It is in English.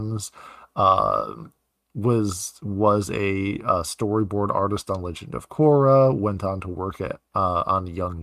Uh, was was a, a, storyboard artist on Legend of Korra. Went on to work at uh, on Young